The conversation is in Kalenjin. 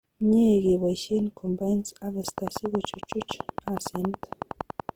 Mie keboisie combines harvester sikochuchuch asenet